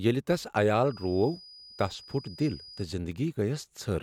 ییٚلہ تس عیال روو، تس پھٹ دل تہٕ زندگی گٔیس ژھٔر۔